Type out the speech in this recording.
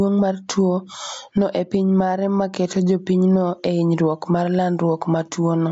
mar tuo no e piny mare ma keto jopinyno e hinyruok mar landruok ma tuo no